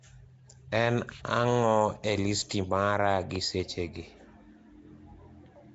En ang'o e listi mara gi sechegi